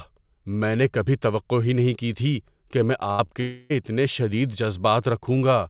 میں نے کبھی توقع ہی نہیں کی تھی کہ میں آپ کے اتنے شدید جذبات رکھوں گا۔